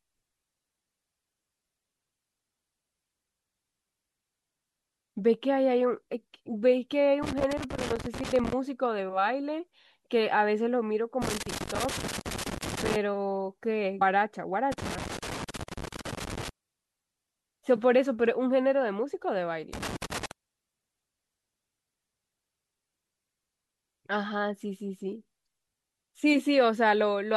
Ve que ahí hay un, eh, veis que hay un género, pero no sé si es de música o de baile, que a veces lo miro como en TikTok, pero que guaracha, guaracha. So, por eso, pero un género de música o de baile. Ajá, sí, sí, sí. Sí, sí, o sea, lo, lo